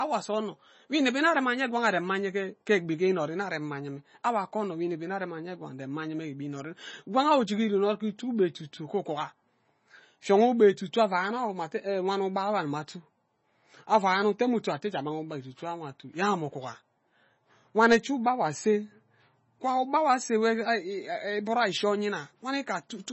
awo asasa anno nwo inebi nne arem mme anyen ngwang ayo ghe egbi nwo inori nne arem mme anye mme awo aka onno nwo inebi nne arem anye ngwang egbi inori ngwang ayo ijibi iren ke itu ugba ettu ke ughuga fiong ugba etutu avana ke ovum ate wan ugba nwo agima atu avana ute mme utu ate ja mgba etutu awe atu yen awo mme ughuga wan ichi ugba ase wan ugba nwo ase ibud ayo ishie anyina wani tu